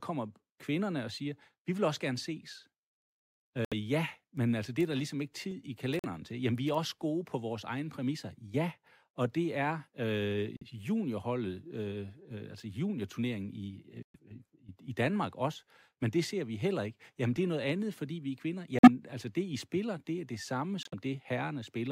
kommer kvinderne og siger, vi vil også gerne ses. Øh, ja, men altså det er der ligesom ikke tid i kalenderen til. Jamen, vi er også gode på vores egne præmisser. Ja, og det er øh, juniorholdet, øh, øh, altså juniorturneringen i, øh, i, i Danmark også, men det ser vi heller ikke. Jamen, det er noget andet, fordi vi er kvinder. Jamen, altså det, I spiller, det er det samme som det, herrerne spiller,